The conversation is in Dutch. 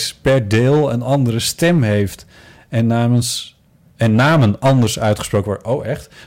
per deel een andere stem heeft en, namens, en namen anders uitgesproken worden. Oh, echt?